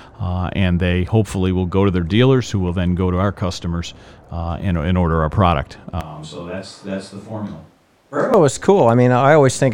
Uh, and they hopefully will go to their dealers, who will then go to our customers uh, and, and, order our product. Um, so that's that's the formula. Brembo is cool. I mean, I always think